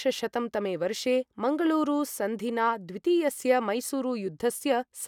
सप्तदशशतं तमे वर्षे मङ्गलूरु सन्धिना द्वितीयस्य मैसूरुयुद्धस्य